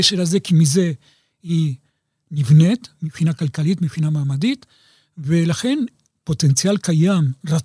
הזה, כי מזה היא נבנית, מבחינה כלכלית, מבחינה מעמדית, ולכן פוטנציאל קיים,